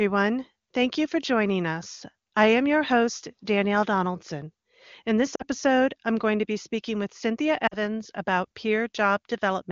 everyone. Thank you for joining us. I am your host, Danielle Donaldson. In this episode, I'm going to be speaking with Cynthia Evans about peer job development.